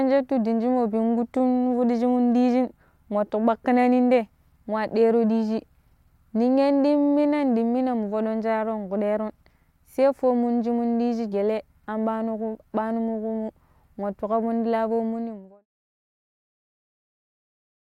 shatu dinjin mo binƙitu futun pidi mun diijin watu bakanan nin de, wa deero diiji, ninya dinmina dinmina mun foddo shiraro n kuɗeron sai fomun shi mun diiji gele am ɓano ko ɓano mo kumu wattu kabun ti laboni mu fodon shiraro ka ɗinji fodon shiraro